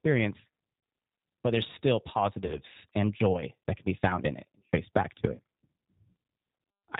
experience, but there's still positives and joy that can be found in it and traced back to it. I